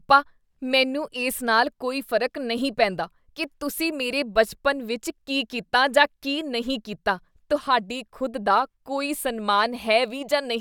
ਪਾਪਾ, ਮੈਨੂੰ ਇਸ ਨਾਲ ਕੋਈ ਫ਼ਰਕ ਨਹੀਂ ਪੈਂਦਾ ਕੀ ਤੁਸੀਂ ਮੇਰੇ ਬਚਪਨ ਵਿੱਚ ਕੀ ਕੀਤਾ ਜਾਂ ਕੀ ਨਹੀਂ ਕੀਤਾ ਤੁਹਾਡੀ ਖੁਦ ਦਾ ਕੋਈ ਸਨਮਾਨ ਹੈ ਵੀ ਜਾਂ ਨਹੀਂ!